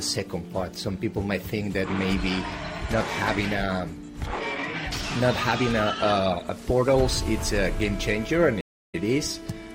second part. Some people might think that maybe not having a not having a, a, a portals it's a game changer, and it is.